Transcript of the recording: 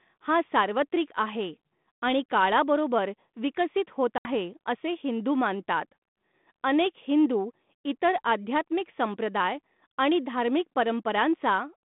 हा सार्वत्रिक आहे आणि काळाबरोबर विकसित होत आहे असे हिंदू मानतात, अनेक हिंदू इतर आध्यात्मिक संप्रदाय आणि धार्मिक परंपरांचा